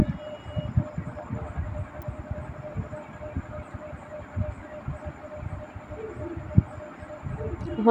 এখন